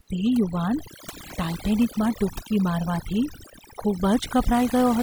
તે યુવાન ટાઈટેનિકમાં ડૂબકી મારવાથી ખૂબ જ ગભરાઈ ગયો